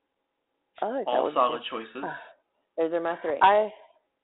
Oh, all solid good. Ah, choices. those are my three. I